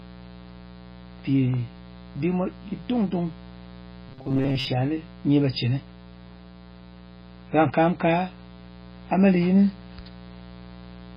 Mpì bi mwa gyɨ dung-dung kòmeye shal nyi ɓe cɨnɨ. Gha kam ka, a met lɨ yini,